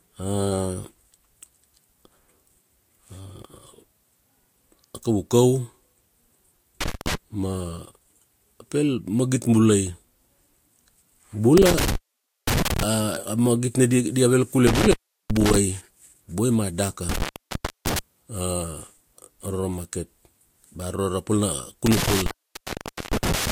akaukau ma apel magit mulai. Bula amagit avela kulia buai, abuai ma adaka arora market bea aro rapal nakunukul